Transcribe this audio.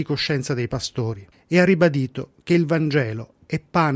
coscienza dei pastori e ha ribadito che il Vangelo è pane